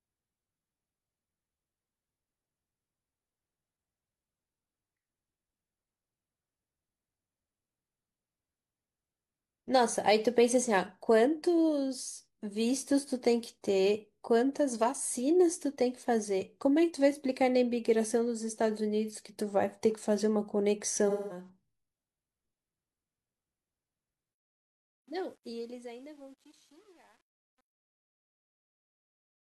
Nossa, aí tu pensa assim, ah, quantos vistos tu tem que ter, quantas vacinas tu tem que fazer. Como é que tu vai explicar na imigração dos Estados Unidos que tu vai ter que fazer uma conexão Não, e eles ainda vão te xingar porque tu comprou a passagem